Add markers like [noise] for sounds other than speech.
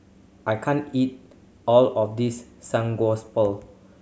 I can't eat all of this [unintelligible]